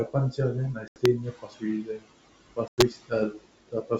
搬家 then I stay near Pasir-Ris there Pasir-Ris uh the